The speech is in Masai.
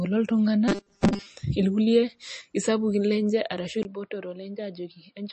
kulo tung'ana ilkulie isupukin lenye arashu ilbotoro lenye ajoki enchom